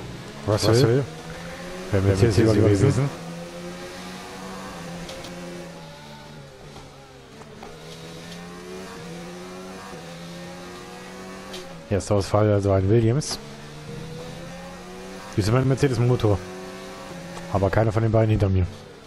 Russell. Wäre Mercedes lieber gewesen. Erster Ausfall, also ein Williams. Wie Ist immer ein Mercedes-Motor. Aber keiner von den beiden hinter mir.